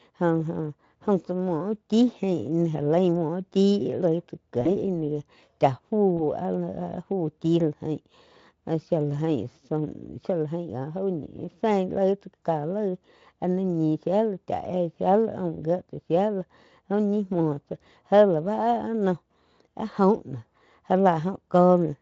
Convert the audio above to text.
joh joh jaum cáh muo úh chí jaim ni já lain muo úh chíh laig tsá kieg ín ni gáh chá fu áh-áh fu chí loh ain shía lá ain shía la ain kóh jau ñih sein lai ká laig áh ni ñi shía la cha éh aum jie tsá shía láh uh ñih muo tsáh jé la báh áh-áh no joh noh áh joh noh já lá óh cole